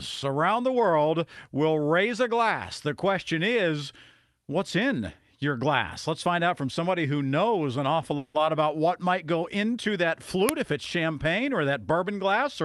around the world will raise a glass. The question is, what's in your glass? Let's find out from somebody who knows an awful lot about what might go into that flute, if it's champagne or that bourbon glass